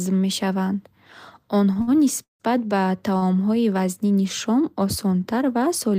мешаванд. Онҳо нисбат ба таомҳои вазнини шом осонтар ва